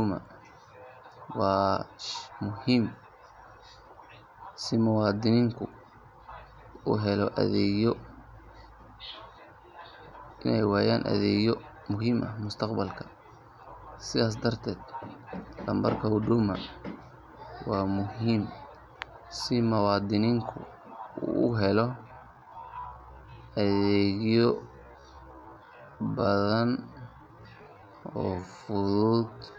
waa muhiim si muwaadinku u helo adeegyo badan oo fudud